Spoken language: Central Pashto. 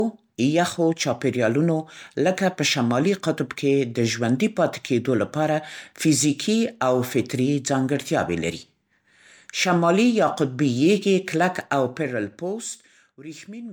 یخو چاپېریالونو لکه په شمالی قطب کې د ژوندي پاتې کېدو لپاره فزیکي او فطري ځانګړتیاوې لري. شمالي یا قطبې یېږې کلک او پېرړل پوست، وریښمین